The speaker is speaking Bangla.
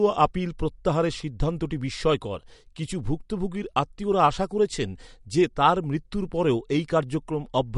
আপিল প্রত্যাহারের সিদ্ধান্তটি বিস্ময়কর। কিছু ভুক্তভোগীর আত্মীয়রা আশা করছেন যে তার মৃত্যুর পরেও এই কার্যক্রম